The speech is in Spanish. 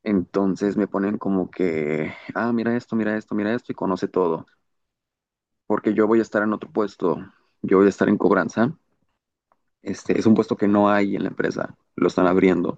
Entonces me ponen como que, ah, mira esto, mira esto, mira esto y conoce todo. porque yo voy a estar en otro puesto, yo voy a estar en cobranza. Este, es un puesto que no hay en la empresa, lo están abriendo.